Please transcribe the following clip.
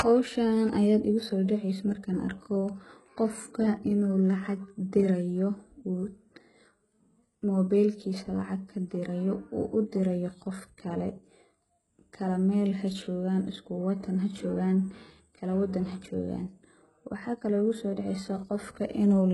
Howshan ayaa igu soo daceysa markaan arko qofka inuu lacag diraayo oo mobeelkiisa lacag kadiraayo uu udiraayo qof kale kala meel hajoogan isku wadan hajoogan kala wadan hajoogan, waxaa kale oo igu soo daceysa qofka inuu